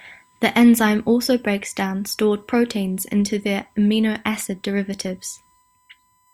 The enzyme also breaks down stored proteins into their amino acid derivatives.